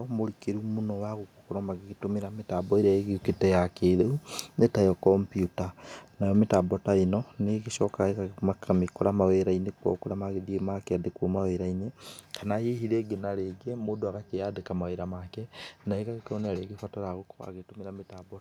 mũrikĩru mũno wa gũkorwo magĩgĩtũmĩra mĩtambo ĩrĩa ĩgĩũkĩte ya kĩrĩu, nĩ tayo kompyuta. Nayo mĩtambo ta ĩno nĩĩgĩcokaga makamĩkora mawĩra-inĩ kũrĩa magĩthiĩ makandĩkwo mawĩra-inĩ, kana hihi rĩngĩ na rĩngĩ mũndu agakĩandĩka mawĩra maake na agagĩkorwo nĩ arĩgĩbatara gũkorwo akĩhũthĩra mĩtambo